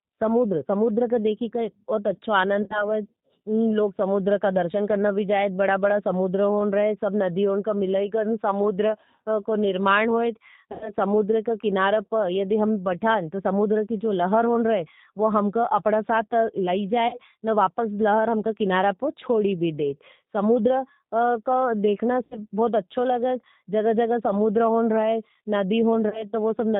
समुद्र, समुद्र का देखी काई बहुत अच्छो आनन्दा आवाईज। लोग समुद्र का दर्शन करने भी जायेज़, बड़ा-बड़ा समुद्र होन रहे, सब नदी होन का मिलैगे और समुद्र को निर्मान होईज। समुद्र का देखना बहुत अच्छो लगत है। जगह जगह समुद्र होन रहे, नदी होन तो वो सब